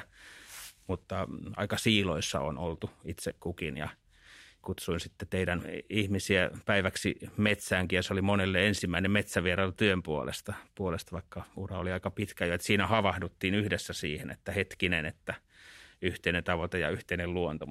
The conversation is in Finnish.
mutta aika siiloissa on oltu itse kukin ja – kutsuin sitten teidän ihmisiä päiväksi metsäänkin ja se oli monelle ensimmäinen metsävierailu työn puolesta, puolesta, vaikka ura oli aika pitkä jo. Et siinä havahduttiin yhdessä siihen, että hetkinen, että yhteinen tavoite ja yhteinen luonto,